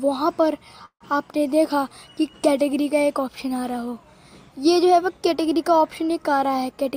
वहाँ पर आपने देखा कि कैटेगरी का एक ऑप्शन आ रहा हो ये जो है वह कैटेगरी का ऑप्शन एक आ रहा है